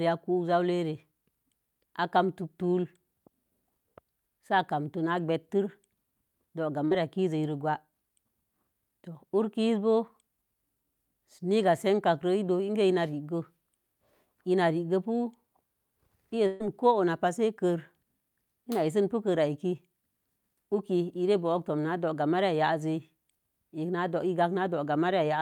jaulere, a kamtok topl sə a kamto bətter, dogga mari a kizəi ro gwa. Ur kizbo niga senkakro idook bonge ina riggo, ina rigge pu, i eskən ko unapah sai kər ina essənou kəra eki uki ire bo̱ok toms na doga mari yaajei, igag náa dogamari